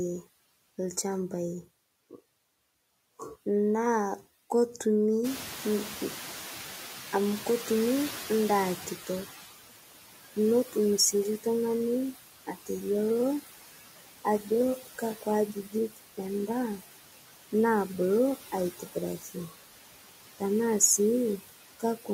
lchampai, naa kotumii, amu kotumii ndaa kitok. Notum sii ltung'ani ateyeltoo ajo kakwa ajijik endaa nabulu aitibiraki, tanaa sii kakwa